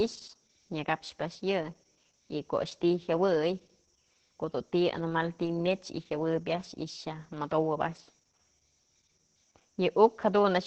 i'ixë nyëkap a'ax yë y ko'o a'ax ti'i jyëwëy ko'o dun ti animal ti'i myëch y jëwëb a'ax, yaj mëdowab a'ax, yë uk jadun a'ax